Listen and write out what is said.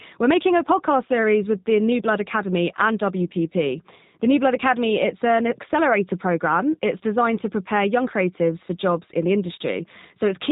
We're making a podcast series with the New Blood Academy and WPP. The New Blood Academy, it's an accelerator program. It's designed to prepare young creatives for jobs in the industry. So its key